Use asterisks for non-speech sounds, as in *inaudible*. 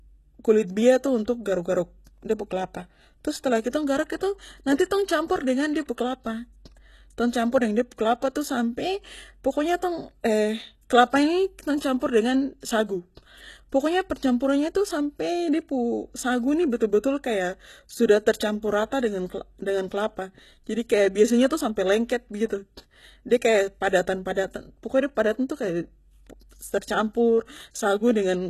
Kulit bia itu untuk garuk garuk de pu kelapa trus setelah tong garuk itu nanti tong campur dengan de pu kelapa tong campur deng de pu kelapa sampe pokoknya tong *hesitation* kelapa nih kitong campur dengan sagu pokoknya percampurannya itu sampe de pu sagu nih betul betul kaya sudah tercampur rata dengan dengan kela dengan kelapa jadi kaya biasanya tuh sampe lengket begitu de kaya padatan padatan pokoknya de padatan itu kaya tercampur sagu dengan